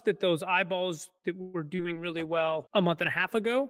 that those eyeballs that were doing really well a month and a half ago,